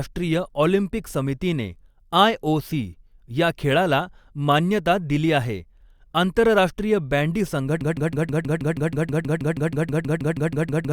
Olympic समितीने IOC. या खेळाला मान्यता दिली आहे, आंतरराष्ट्रीय बॅंडी संघटना